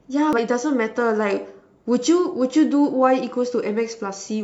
yeah it doesn't matter like would you would you do Y equals M X plus C